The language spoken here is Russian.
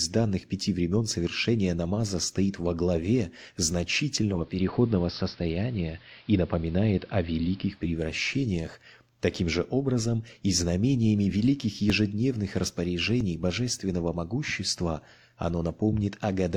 данных пяти времен совершения намаза стоит во главе значительного переходного состояния и напоминает о великих превращениях – Таким же образом и знамениями великих ежедневных распоряжений божественного могущества оно напомнит о